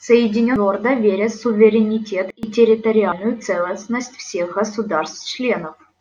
Соединенные твердо верят в суверенитет и территориальную целостность всех государств-членов.